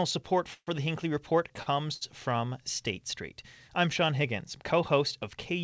support for the Hinckley Report comes from State Street. I'm Sean Higgins, co host of